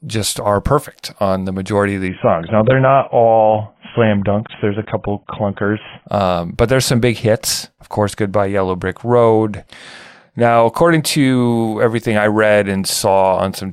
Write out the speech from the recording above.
just are perfect on the majority of these songs now they're not all slam dunks there's a couple clunkers um, but there's some big hits of course goodbye yellow brick road now, according to everything I read and saw on some